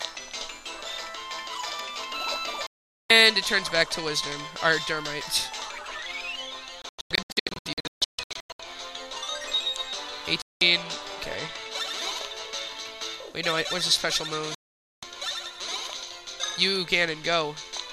And it turns back to Wisdurm, or Durmite. Don't get the two confused. 18. Okay. Wait, no, where's the special moves? You, Ganon go.